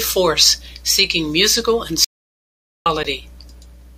force seeking musical and equality.